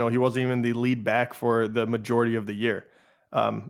know, he wasn't even the lead back for the majority of the year. Um,